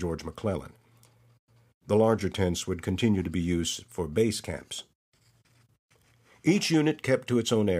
George McClellan. The larger tents would continue to be used for base camps. Each unit kept to its own